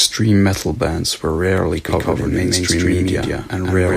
Extreme metal bands were rarely covered in mainstream media and rarely